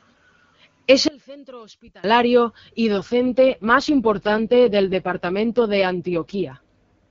Es el centro Hospitalario y docente más importante del Departamento de Antioquia.